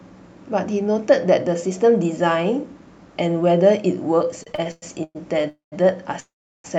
but he noted that the system's design and whether IT works as intended are